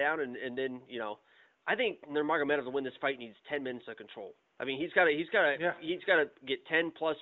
down. And, and then you know, I think Nurmagomedov to win this fight needs ten minutes of control. I mean, he's got to he's got to yeah. he's got to get ten plus